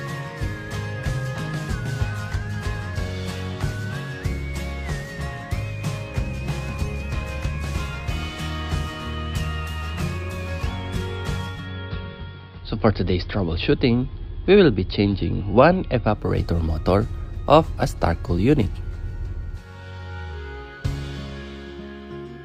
So for today's troubleshooting, we will be changing one evaporator motor of a Starcool unit.